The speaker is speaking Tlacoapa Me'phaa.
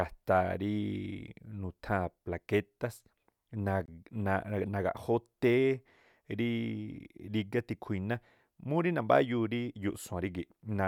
na̱ka̱taa rí nutháa̱n plaquétás nagaꞌjóó téé ríí rígá tikhu iná múrí nambáyuu rí yuꞌsua̱n rígi̱ꞌ